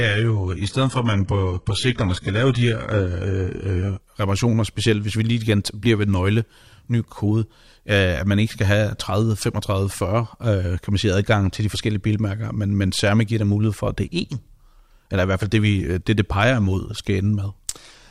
er jo, i stedet for at man på, på sigt, når man skal lave de her øh, øh, reparationer, specielt hvis vi lige igen bliver ved nøgle, ny kode, øh, at man ikke skal have 30, 35, 40 øh, kan man sige, adgang til de forskellige bilmærker, men, men Cerme giver dig mulighed for, at det er én. Eller i hvert fald det, vi, øh, det, det peger imod, skal ende med.